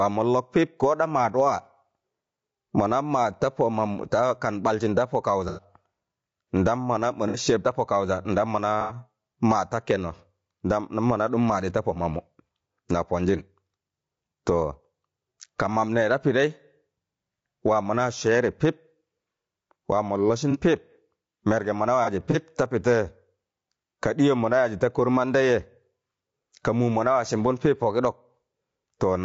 waam mọn lọk pịb ko da maad waa mọna maad ta pọ mamụ ta kan ɓaljịn da pọ kaụza ndam mọna mọna sẹb ta pọ kaụza ndam mọna maad ta kẹnọ ndam mọna ɗụm maadị ta pọ mamu na pọnjịn to kam mam nẹẹ da pịdẹị waam mọnaa sẹẹrị pịp waam mọn lọsịn pịp mẹrgẹm mọna ya yaajị pịp ta pịtẹịyẹ ka ɗịyọm mọna yaajị da kọr mandẹyẹ ka mụụm mọna wa sịmbon pịp pọkị ɗọk to